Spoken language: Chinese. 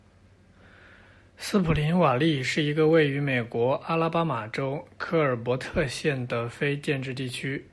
斯普林瓦利是一个位于美国阿拉巴马州科尔伯特县的非建制地区